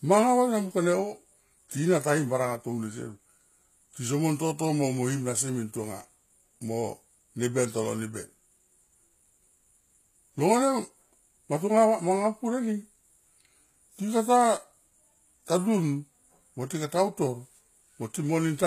manga ta mungkone o ting ta him baranga to un desier ti somon toto mo, mo him nasi min tonga mo neban tolo neban. Long vanem matonga va manga pur eni tika ta dun mo tikata utor mo ti monin